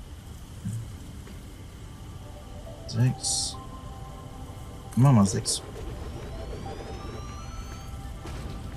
Sechs. Machen wir sechs.